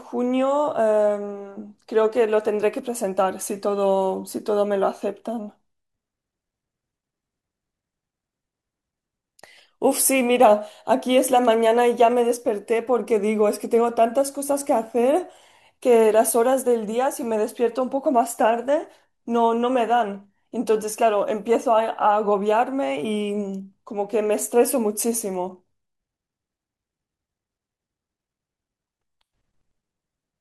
junio em, creo que lo tendré que presentar si todo, si todo me lo aceptan. Uf, sí, mira, aquí es la mañana y ya me desperté porque digo, es que tengo tantas cosas que hacer que las horas del día, si me despierto un poco más tarde, no, no me dan. Entonces, claro, empiezo a, a agobiarme y como que me estreso muchísimo.